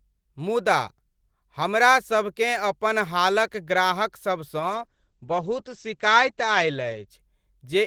मुदा, हमरा सभकेँ अपन हालक ग्राहक सबसँ बहुत शिकायत आयल अछि जे